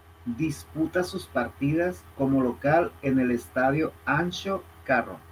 Disputa sus partidos como local en el estadio Anxo Carro.